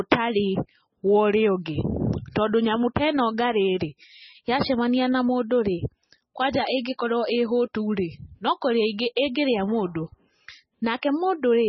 ũtarĩ worĩa ũngĩ. Tondũ nyamũ ta ĩno ngarĩ yacemania na mũndũ rĩ kwanja ĩngĩkorwo ĩhũtu rĩ nokũrĩa ĩngĩrĩa mũndũ. Nake mũndũ rĩ